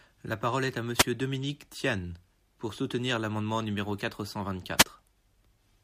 La parole est à Monsieur Dominique Tian, pour soutenir l’amendement numéro quatre cent vingt-quatre.